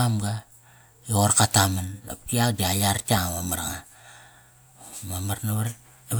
bamga. I qoir ka taman qopki yak di a yar yanga ma mar nga Mamar navar, navat